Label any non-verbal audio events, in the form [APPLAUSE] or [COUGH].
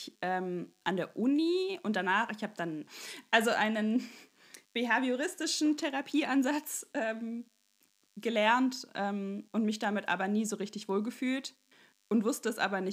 ähm, an der Uni und danach, ich habe dann also einen [LAUGHS] behavioristischen Therapieansatz ähm, gelernt ähm, und mich damit aber nie so richtig wohlgefühlt und wusste es aber nicht